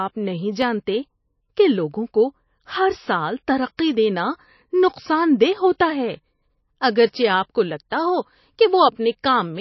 آپ نہیں جانتے کہ لوگوں کو ہر سال ترقی دینا نقصان دہ ہوتا ہے اگرچہ آپ کو لگتا ہو کہ وہ اپنے کام